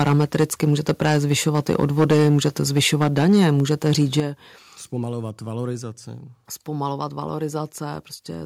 parametricky, můžete právě zvyšovat ty odvody, můžete zvyšovat daně, můžete říct, že... Zpomalovat valorizace. Zpomalovat valorizace, prostě